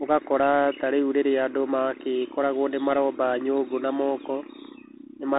Ũgakora tarĩu rĩrĩa andũ magĩkoragũo nĩ maromba nyũngũ ma moko, nĩ